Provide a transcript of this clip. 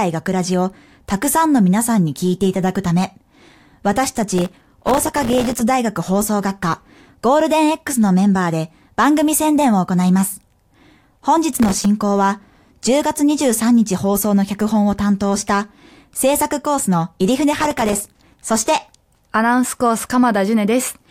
大学ラジをたくさんの皆さんに聞いていただくため私たち大阪芸術大学放送学科ゴールデン X のメンバーで番組宣伝を行います本日の進行は10月23日放送の脚本を担当した制作コースの入船遥ですそしてアナウンスコース鎌田ジュネです